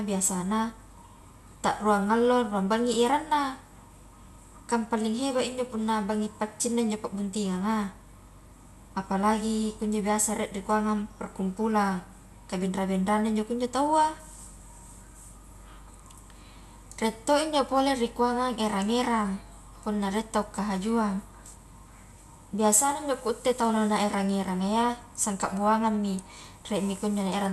biasana ta rua ngallo ruang bangi i ranna, kang paling heba injo punna bangi paccingna injo pabuntinganga, apalagi kunjo biasa rie rikuangang perkumpulan, kabinra-binrangna injo kunjo taua, rie to injo pole rikuangang erang-erang, punna rie tau kahajuang, biasana njo kutte tau nau na erang-eranga iya, sangka buangangi, riemi kunjo ni erang